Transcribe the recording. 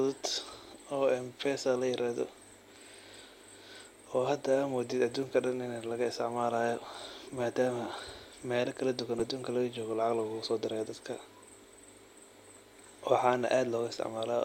fudhut oo M-pesa lairadho oo hada aad moodid adunka daan in laga isticmalayo madama meela kaladuwan adunka laga jogo lacag lagasodirayo daadka waxan aad loga isticmala